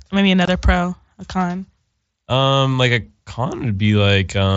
Maybe another pro, a con. Um, like a con would be like